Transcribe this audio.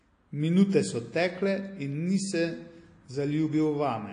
Minute so tekle in ni se zaljubil vame.